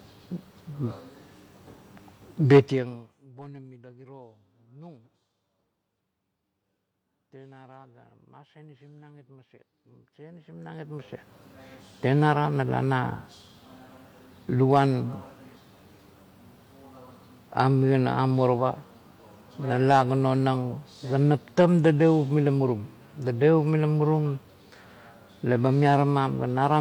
betieng bonim ila kiro nung, tenara ga ma senisim nang it maset, senisim nang it maset. Tenara nala na luguan ang migana, ang morova ga nala ga nonang ga naptang dadevup mila muru, dadevup mila murum iba miaramam ga naram